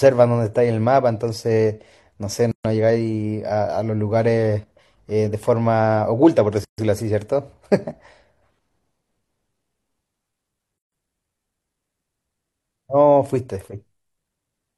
observan dónde está en el mapa. Entonces, no sé, no llegáis a, a los lugares eh, de forma oculta, por decirlo así, ¿cierto? No, fuiste, fuiste.